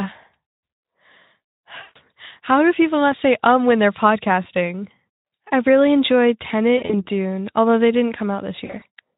how do people not say um when they're podcasting? I really enjoyed Tenet and Dune, although they didn't come out this year.